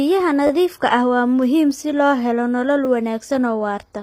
Biyaha nadiifka ah waa muhiim si loo helo nolol wanaagsan oo waarta.